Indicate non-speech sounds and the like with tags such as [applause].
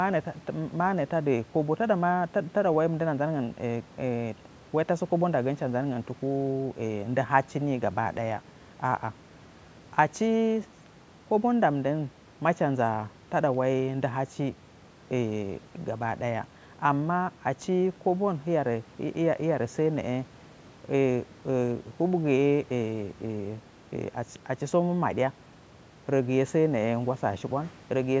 nəə tadɨ kobo taɗa [hesitation] wai mɨndəna nzanngən [hesitation] wai tasə kobon ndagən hɨcha nzanngən tuku ndɨ hachi nii gaba ɗaya. Achi kobon nda mɨnɗan macha nza wai ndɨ hachi [hesitation] gaba ɗaya. Amma achi kobon hiya hiyra rə səə nəə [hesitation] hɨɓgɨye [hesitation] achi səngu mɨ maɗya rəgɨye səə nəə nagwasaa shiɓwan, rəgiye